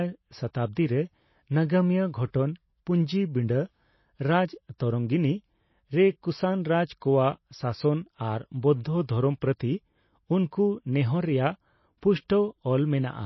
ᱥᱚᱛᱟᱵᱫᱤ ᱨᱮ ᱱᱟᱜᱟᱢᱤᱭᱟᱹ ᱜᱷᱚᱴᱚᱱ ᱯᱩᱧᱡᱤ ᱵᱤᱸᱰᱟ 'ᱨᱟᱡᱽᱛᱚᱨᱚᱝᱜᱤᱱᱤ ᱨᱮ ᱠᱩᱥᱟᱱ ᱨᱟᱡᱽ ᱠᱚᱣᱟᱜ ᱥᱟᱥᱚᱱ ᱟᱨ ᱵᱳᱭᱫᱷᱚ ᱫᱷᱚᱨᱚᱢ ᱯᱨᱚᱛᱤ ᱩᱱᱠᱩ ᱱᱮᱸᱦᱚᱨ ᱨᱮᱭᱟᱜ ᱯᱩᱥᱴᱟᱹᱣ ᱚᱞ ᱢᱮᱱᱟᱜᱼᱟ